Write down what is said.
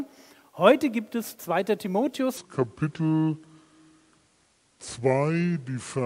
Heute gibt es 2. Timotheus Kapitel 2, die